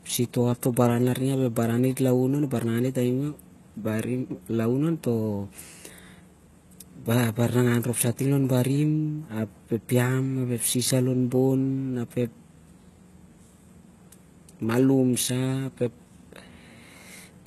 Ep sitoh ap toh baran larning ap ep baran nangan nah dit laun ontoh baran mangan rhop sa ting lon- barim. ap ep piam, ap ep sis ap ep malum sah ap ep